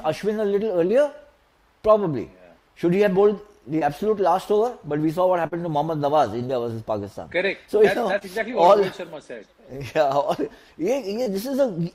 Ashwin a little earlier? Probably. Yeah. Should he have bowled the absolute last over? But we saw what happened to Mohammad Nawaz, India versus Pakistan. Correct. So that, you know, that's exactly what all, Sharma said. Yeah, yeah, yeah, This is a